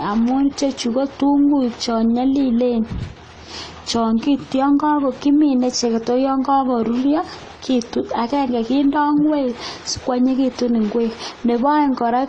amun imuchi ipialde kitunguiik